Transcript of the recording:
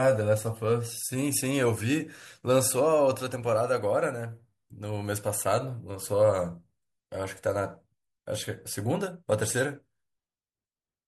Ah, The Last of Us. Sim, sim, eu vi. Lançou a outra temporada agora, né? No mês passado. Lançou a. Acho que tá na. Acho que é a segunda ou a terceira?